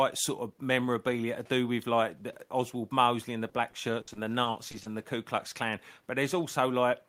sort of memorabilia to do with like the, Oswald Mosley and the black shirts and the Nazis and the Ku Klux Klan. But there's also like,